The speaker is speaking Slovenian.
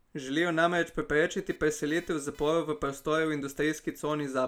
Želijo namreč preprečiti preselitev zaporov v prostore v industrijski coni